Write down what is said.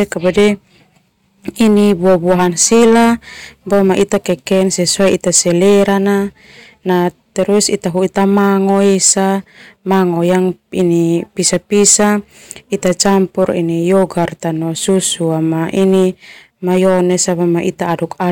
buah-buahan sila boma ita keken sesuai selera hoi mango campur youghurt susu mayones